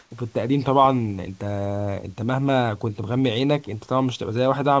وفي التقديم طبعا انت انت مهما كنت مغمي عينك انت طبعا مش هتبقى زي واحد اعمى